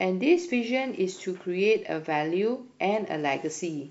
and this vision is to create a value and a legacy